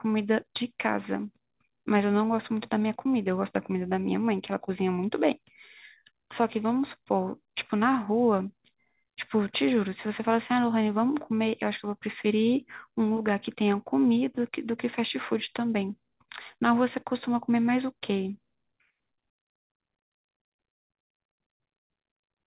comida de casa, mas eu não gosto muito da minha comida. Eu gosto da comida da minha mãe, que ela cozinha muito bem. Só que vamos supor, tipo, na rua Tipo, te juro, se você falar assim, ah, Lohane, vamos comer, eu acho que eu vou preferir um lugar que tenha comida do que, do que fast food também. Na rua você costuma comer mais o quê?